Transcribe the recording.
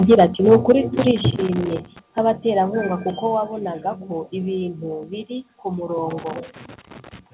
agira ati “ Ni ukuri turishimye nk’abaterankunga kuko wabonaga ko ibintu biri ku murongo